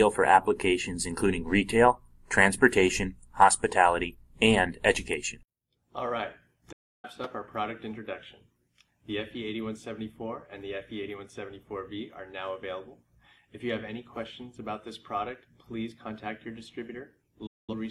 for applications including retail, transportation, hospitality, and education. All right, wraps up our product introduction. The FE8174 and the FE8174V are now available. If you have any questions about this product, please contact your distributor,